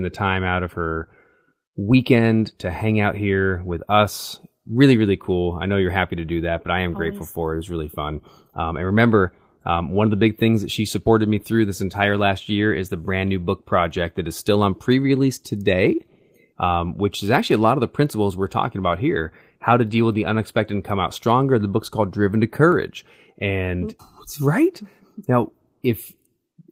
the time out of her weekend to hang out here with us. Really, really cool. I know you're happy to do that, but I am Always. grateful for it. It was really fun. Um, and remember, um, one of the big things that she supported me through this entire last year is the brand new book project that is still on pre release today, um, which is actually a lot of the principles we're talking about here. How to deal with the unexpected and come out stronger. The book's called Driven to Courage. And right now if